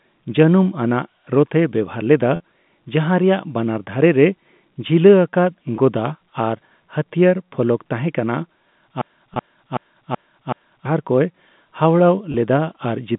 ᱡᱟᱹᱱᱩᱢ ᱟᱱᱟᱜ ᱨᱚᱛᱷᱮ ᱵᱮᱣᱦᱟᱨ ᱞᱮᱫᱟ, ᱡᱟᱦᱟᱸ ᱨᱮᱭᱟᱜ ᱵᱟᱱᱟᱨ ᱫᱷᱟᱨᱮ ᱨᱮ ᱡᱷᱤᱞᱟᱹ ᱟᱠᱟᱫ ᱜᱚᱫᱟ ᱟᱨ ᱦᱟᱹᱛᱭᱟᱹᱨ ᱯᱷᱚᱞᱚᱠ ᱛᱟᱦᱮᱸᱠᱟᱱᱟ ᱥᱟᱦᱟᱨ ᱠᱚᱭ ᱦᱟᱣᱲᱟᱣ ᱞᱮᱫᱟ ᱟᱨ